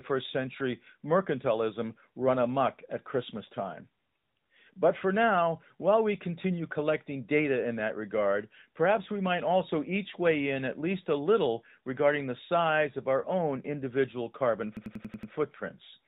century mercantilism run amuck at Christmas time. But for now, while we continue collecting data in that regard, perhaps we might also each weigh in at least a little regarding the size of our own individual carbon footprints